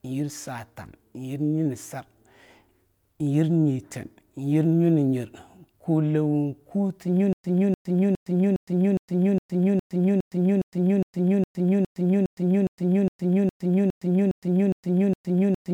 yir satan yir nyinesar yir nyiteen yir na nyo na nyer kulewo kuti na nyo na yir